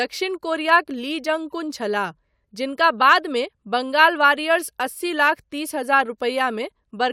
दक्षिण कोरियाक Lee Jang Kun छलाह, जिनका बादमे बंगाल वारियर्स अस्सी लाख तीस हजार रुपैयामे